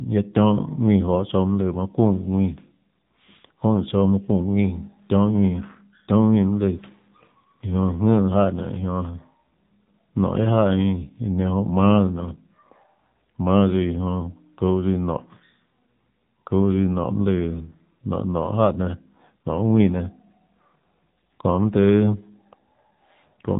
jáhã nénâ nonê guiohà ðuínã nénâ çonê mønâ tøhê çonê mønâ tøhê áå ziaã nonê aâ zùã nénå